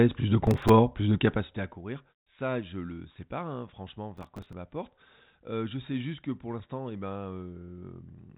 plus de confort, plus de capacité à courir Ça, je le sais pas, hein. franchement, vers quoi ça m'apporte. Euh, je sais juste que pour l'instant, eh ben, euh,